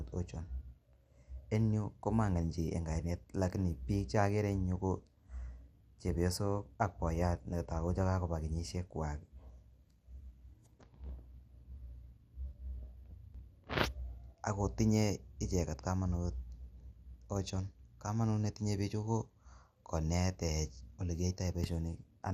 ocho? Eng yu ko mange chi eng kainet lagini biichagere eng yu ko chepiosok ak boiyot ne tagu che kagoba kenyisiek kwak ak ki tinye icheget kamanut ocho? Kamanut ne tinyei biichu ko konetech olekiyoito boisionik